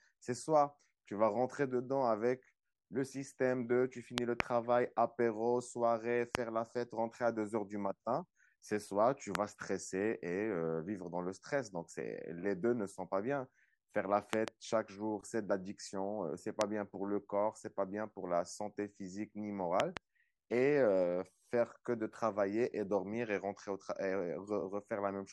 C'est soit tu vas rentrer dedans avec le système de tu finis le travail, apéro, soirée, faire la fête, rentrer à deux heures du matin. C'est soit tu vas stresser et euh, vivre dans le stress. Donc, c'est, les deux ne sont pas bien. Faire la fête chaque jour, c'est de l'addiction. euh, c'est pas bien pour le corps, c'est pas bien pour la santé physique ni morale. Et euh, faire que de travailler et dormir et rentrer au tra- et euh, re- refaire la même